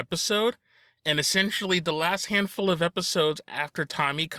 episode and essentially the last handful of episodes after Tommy